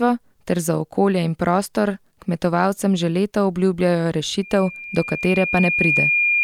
ter za okolje in prostor kmetovalcem že leta obljubljajo rešitev, do katere pa ne pride.